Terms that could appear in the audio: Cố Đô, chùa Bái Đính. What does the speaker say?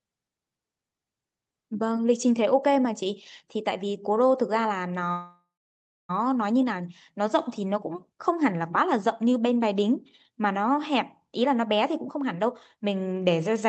Vâng, lịch trình thế ok mà chị thì tại vì Cố Đô thực ra là nó nói như nào nhỉ? nó rộng thì nó cũng không hẳn là quá là rộng như bên Bài Đính mà nó hẹp ý là nó bé thì cũng không hẳn đâu mình để ra